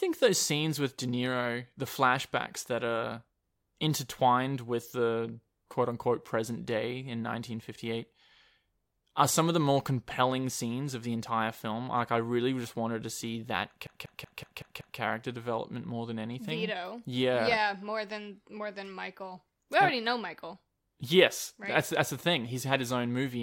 think those scenes with De Niro, the flashbacks that are intertwined with the quote unquote present day in 1958 are some of the more compelling scenes of the entire film. Like I really just wanted to see that character development more than anything. Vito. Yeah. Yeah, more than more than Michael. We already uh, know Michael. Yes. Right? That's that's the thing. He's had his own movie